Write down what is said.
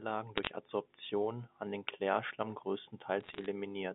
durch Adsorption an den Klärschlamm größtenteils eliminiert.